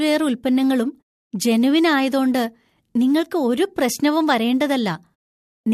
Wear ഉൽപ്പന്നങ്ങളും genuine ആയതോണ്ട് നിങ്ങൾക്ക് ഒരു പ്രശ്നവും വരേണ്ടതല്ല.